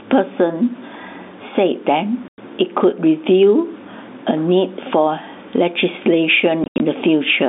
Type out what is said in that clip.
spokesperson say then IT could review A need for legislation in the future